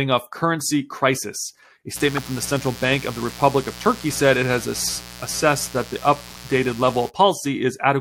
off currency crisis. A statement from the Central Bank of the Republic of Turkey said it has ass- assessed that the updated level of policy is